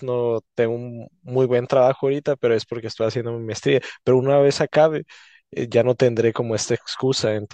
no tengo un muy buen trabajo ahorita, pero es porque estoy haciendo mi maestría, pero una vez acabe, eh, ya no tendré como esta excusa,